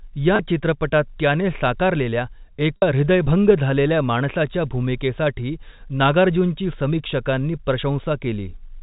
या चित्रपटात त्याने साकारलेल्या एका हृदयभंग झालेल्या माणसाच्या भूमिकेसाठी नागार्जुनची समीक्षकांनी प्रशंसा केली.